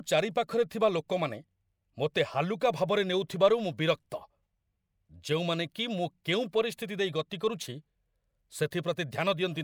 ଚାରିପାଖରେ ଥିବା ଲୋକମାନେ ମୋତେ ହାଲୁକା ଭାବରେ ନେଉଥିବାରୁ ମୁଁ ବିରକ୍ତ, ଯେଉଁମାନେ କି ମୁଁ କେଉଁ ପରିସ୍ଥିତି ଦେଇ ଗତି କରୁଛି ସେଥିପ୍ରତି ଧ୍ୟାନ ଦିଅନ୍ତି